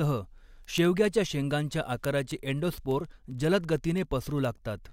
शेवग्याच्या शेंगांच्या आकाराचे अँडोस्पोर जलद गतीने पसरू लागतात.